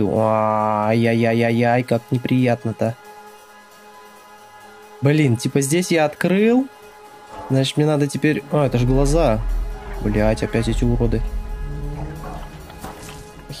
Ай-яй-яй-яй-яй, как неприятно-то. Блин, типа здесь я открыл. Значит, мне надо теперь... А, это же глаза. Блять, опять эти уроды.